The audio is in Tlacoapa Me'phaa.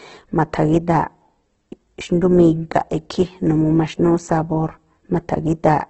Ma̱tha̱gída̱aꞌ xndú miga̱ꞌ ikhí numuu maxnúú sabór. Ma̱tha̱gída̱aꞌ